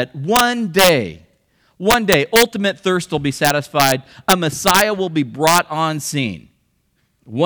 that one day, one day, ultimate thirst will be satisfied. A Messiah will be brought on scene. One